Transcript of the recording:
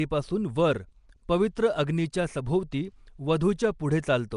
फेरीपासून वर, पवित्र अग्नीच्या सभोवती वधूच्या पुढे चालतो.